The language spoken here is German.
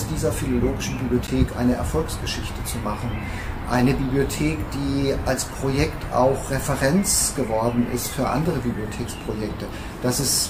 dieser philologischen Bibliothek eine Erfolgsgeschichte zu machen. Eine Bibliothek, die als Projekt auch Referenz geworden ist für andere Bibliotheksprojekte. Das ist